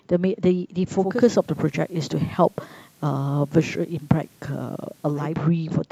the ma~ the the focus of the project is to help uh visual impaired uh a library for